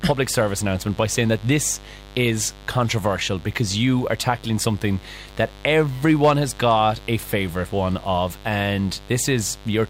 public service announcement by saying that this is controversial because you are tackling something that everyone has got a favorite one of, and this is you're